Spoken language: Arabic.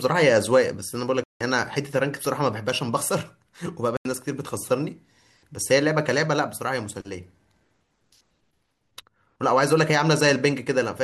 بصراحة هي أذواق بس أنا بقول لك أنا حتة الرانك بصراحة ما بحبهاش عشان بخسر وبقابل ناس كتير بتخسرني بس هي لعبة كلعبة لا بصراحة هي مسلية لا وعايز اقول لك هي عامله زي البنج كده لا فاهم